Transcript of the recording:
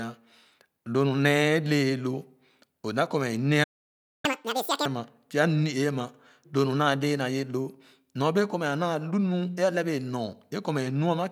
lo mi nee lɛɛ loo o da kɔ mɛ nee ama mɛ abɛa su akai ama pya nuree ama lo nu a lɛɛ na ye loo nor bee ko mɛ a naa ihu mi e-ale bee nor e- ko me mia ma